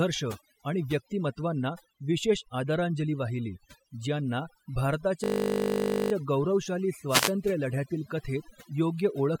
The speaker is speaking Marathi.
संघर्ष आणि व्यक्तिमत्त्वांना विशेष आदरांजली वाहिली, ज्यांना भारताच्या गौरवशाली स्वातंत्र्यलढय़ातील कथेत योग्य ओळख